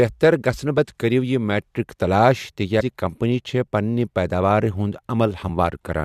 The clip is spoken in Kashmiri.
بہتر گژھنہٕ باپتھ کٔرِو یہِ میٹرک تلاش تِکیٛازِ کمپنی چھےٚ پنِنہِ پیداوارِ ہُنٛد عمل ہموار کران۔